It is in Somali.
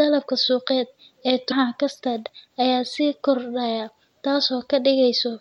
dalab suqad aa tufaxa kastad, si gordaya taas oo ka digsoh